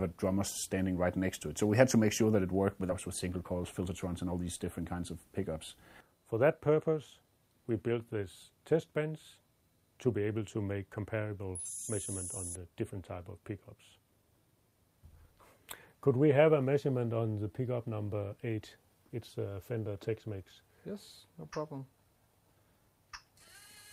a drummer standing right next to it. So we had to make sure that it worked with pickups, with single coils, Filter'Trons, and all these different kinds of pickups. For that purpose, we built this test bench to be able to make comparable measurement on the different type of pickups. Could we have a measurement on the pickup number 8? It's a Fender Tex-Mex. Yes, no problem.